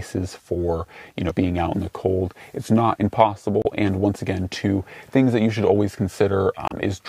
bases for, you being out in the cold. It's not impossible. And once again, two things that you should always consider um, is